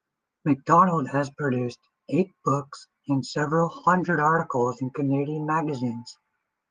MacDonald has produced eight books and several hundred articles in Canadian magazines.